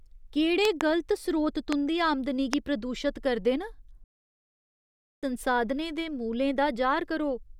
केह्ड़े गलत स्रोत तुं'दी आमदनी गी प्रदूशत करदे न? संसाधनें दे मूलें दा जाह्‌र करो।